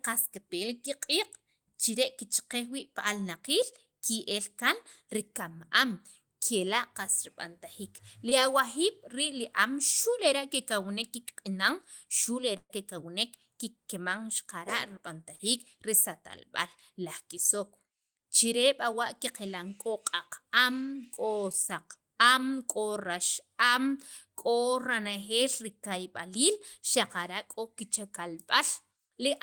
qas ki pel li kiq'iiq' chire' kicheqej wii' pi alnaqiil ke'el kaan li kam am kela' qas rib'antajiik li awajiib' rii' li am xu' lera' kekawnek kikq'inan xu' lera' kekawnek kikeman rib'antajiik li satalb'al laj kisok chire' b'awa' qaqilan k'o qaq am, k'o saq am, k'o rax am, k'o ranejeel kayb'aliil xaqara' k'o kichakalb'al li